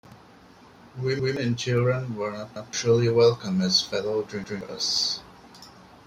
Women and children were not usually welcome as fellow drinkers.